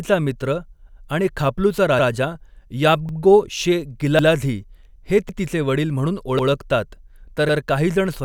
अलीचा मित्र आणि खापलूचा राजा याब्गो शे गिलाझी हे तिचे वडील म्हणून ओळखतात, तर काहीजण